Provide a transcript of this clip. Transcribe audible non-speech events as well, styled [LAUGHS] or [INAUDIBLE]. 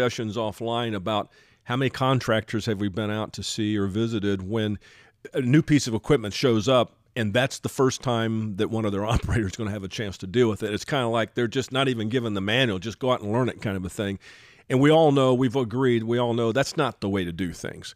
discussions offline about how many contractors have we been out to see or visited when a new piece of equipment shows up and that's the first time that one of their [LAUGHS] operators is going to have a chance to deal with it. It's kind of like they're just not even given the manual, just go out and learn it kind of a thing. And we all know, we've agreed, we all know that's not the way to do things.